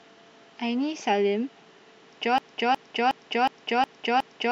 Aini Salim John